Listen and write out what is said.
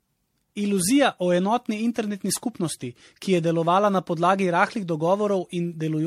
Iluzija o enotni internetni skupnosti, ki je delovala na podlagi rahlih dogovorov in